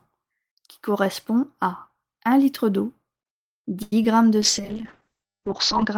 qui correspond à 1 litre d'eau, 10 g de sel pour 100 g